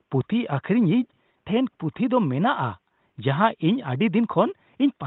ᱯᱩᱛᱷᱤ ᱟᱠᱷᱨᱤᱧᱼᱤᱡ ᱴᱷᱮᱱ ᱯᱩᱛᱷᱤ ᱫᱚ ᱢᱮᱱᱟᱜᱼᱟ ᱡᱟᱦᱟᱸ ᱤᱧ ᱟᱹᱰᱤ ᱫᱤᱱ ᱠᱷᱚᱱ ᱤᱧ